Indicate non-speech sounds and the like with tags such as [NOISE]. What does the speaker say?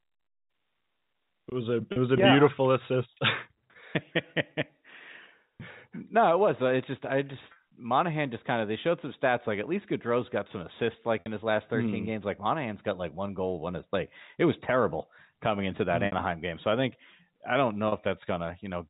It was a it was a yeah. beautiful assist. [LAUGHS] no, it was. It just I just Monahan just kind of they showed some stats like at least Gaudreau's got some assists like in his last 13 mm. games. Like Monahan's got like one goal, one is like it was terrible coming into that mm. Anaheim game. So I think I don't know if that's gonna you know